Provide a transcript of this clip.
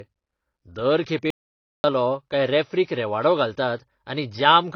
दर खेपे जालो काय रॅफरीक रेवाडो घालतात आनी जाम